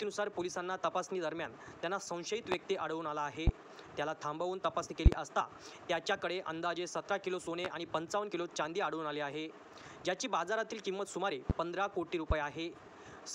माहितीनुसार पोलिसांना तपासणी दरम्यान त्यांना संशयित व्यक्ती आढळून आला आहे त्याला थांबवून तपासणी केली असता त्याच्याकडे अंदाजे सतरा किलो सोने आणि पंचावन्न किलो चांदी आढळून आले आहे ज्याची बाजारातील किंमत सुमारे पंधरा कोटी रुपये आहे